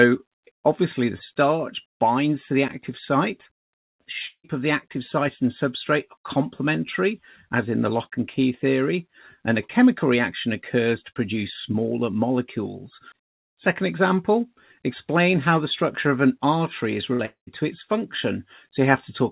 obviously the starch binds to the active site. The shape of the active site and substrate are complementary, as in the lock and key theory, and a chemical reaction occurs to produce smaller molecules. Second example, explain how the structure of an artery is related to its function. So you have to talk